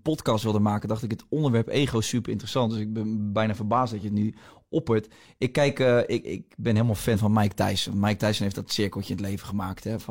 podcast wilde maken, dacht ik het onderwerp ego super interessant. Dus ik ben bijna verbaasd dat je het nu oppert. Ik, kijk, eh, ik, ik ben helemaal fan van Mike Tyson. Mike Tyson heeft dat cirkeltje in het leven gemaakt hè,